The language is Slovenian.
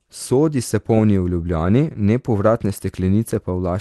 Sodi se polnijo v Ljubljani, nepovratne steklenice pa v